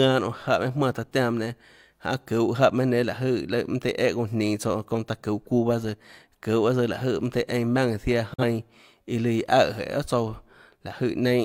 ðanâ jáhã minhâ jmánã taã tiánã nénâ janê çuhå nénâ láhå jøè lùã çounã eã çounã jninå tsouã çounã taã çuhå çuuã baâ tsøã çuhå baâ tsøã láhå jøè jmaùnã ziaã jainã iã lùã aøè jeê guiohà tsouã láh jøè neinâ